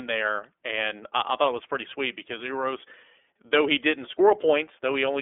there. And I, I thought it was pretty sweet because Uros, though he didn't score points, though he only